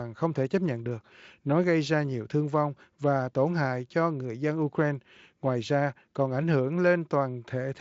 không thể chấp nhận được. Nó gây ra nhiều thương vong và tổn hại cho người dân Ukraine. Ngoài ra, còn ảnh hưởng lên toàn thể